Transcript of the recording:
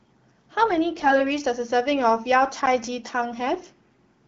how many calories does a serving of Yao Cai Ji Tang have